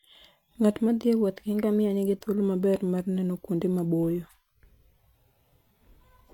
Ng'at ma thi e wuoth gi ngamia nigi thuolo maber mar neno kuonde maboyo.